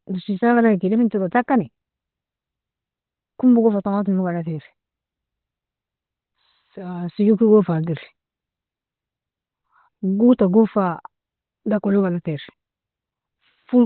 nusi saeagalag ika kedafi torotakani kombogon, fa tamatimlog adlatero sujikigon fa adler, gotagon fa dakwalog adlatr,